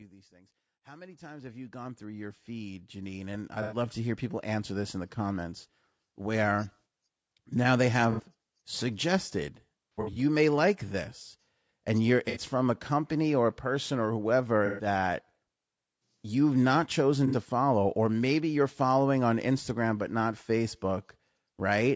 you these things. How many times have you gone through your feed, Janine? And I'd love to hear people answer this in the comments where now they have suggested or you may like this and you're it's from a company or a person or whoever that you've not chosen to follow or maybe you're following on Instagram but not Facebook right?